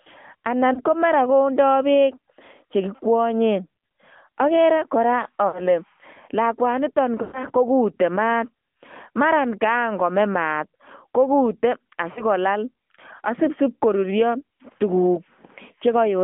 anan ko mara kondai beek chekikwanyeen agere kora ale lakwanitoon kiteen maat mara kaan komee maat kokute asipkoruria tuguuk chekayoe